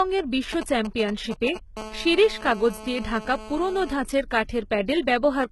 এর বিশ্ব চ্যাম্পিয়নশিপে শিরীষ কাগজ দিয়ে ঢাকা পুরনো ধাঁচের কাঠের প্যাডেল ব্যবহার